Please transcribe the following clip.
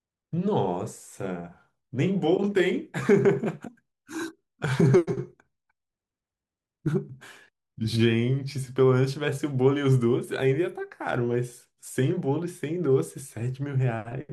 Nossa! Nem bolo tem! Gente, se pelo menos tivesse o bolo e os doces, ainda ia estar caro, mas sem bolo e sem doce, sete mil reais.